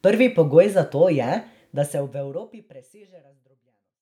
Prvi pogoj za to je, da se v Evropi preseže razdrobljenost.